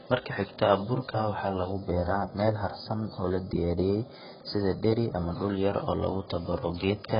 marka xigta abuurka waxaa lagu beera meel harsan oo la diyaariye, sida deri ama dul yar oo lagu tabaruce geedka